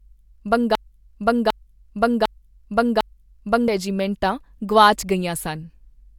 ਬੰਗਾਲ ਰੈਜੀਮੈਂਟਾਂ ਗੁਆਚ ਗਈਆਂ ਸਨ।